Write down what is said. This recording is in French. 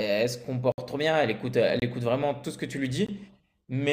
elle se comporte trop bien, elle écoute, elle écoute vraiment tout ce que tu lui dis.